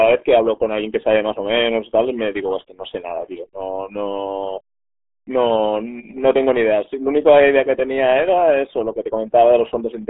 cada vez que hablo con alguien que sabe más o menos, tal, me digo, es que no sé nada, tío, no, no, no, no tengo ni idea. Sí, La única idea que tenía era eso, lo que te comentaba de los fondos